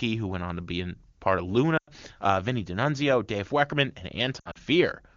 who went on to be in part of Luna, uh, Vinnie D'Annunzio, Dave Weckerman, and Anton Fier,